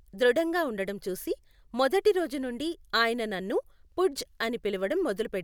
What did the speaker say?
దృఢంగా ఉండడం చూసి, మొదటి రోజు నుండి, ఆయన నన్ను పుడ్జ్ అని పిలవడం మొదలుపెట్టాడు.